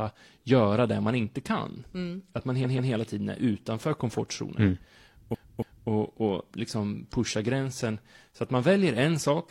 göra det man inte kan. Mm. Att man hela tiden är utanför komfortzonen. Mm. Och, och liksom pusha gränsen. Så att man väljer en sak